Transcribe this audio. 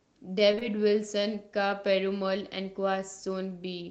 David Wilson Ka Perumal and Kwa Soon Bee